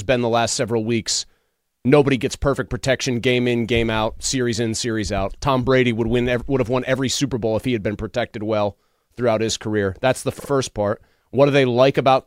been the last several weeks, nobody gets perfect protection game in, game out, series in, series out. Tom Brady would win would have won every Super Bowl if he had been protected well throughout his career. That's the first part. What do they like about